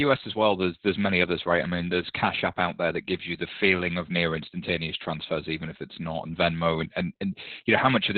US as well, there's there's many others, right? I mean, there's Cash App out there that gives you the feeling of near instantaneous transfers, even if it's not, and Venmo, and and, and you know how much of